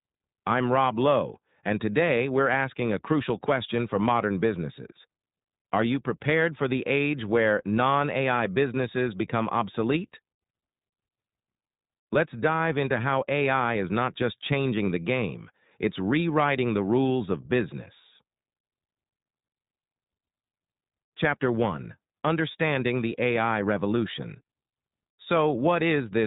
I'm Rob Lowe, and today we're asking a crucial question for modern businesses. Are you prepared for the age where non-AI businesses become obsolete? Let's dive into how AI is not just changing the game, it's rewriting the rules of business. Chapter 1. Understanding the AI Revolution. So what is this